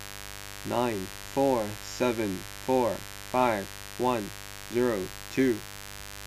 nine four seven four five one zero two